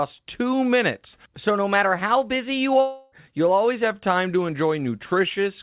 just two minutes. So, no matter how busy you you'll always have time to enjoy nutritious,